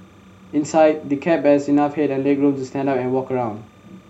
inside the cab has enough head and legroom to stand up and walk around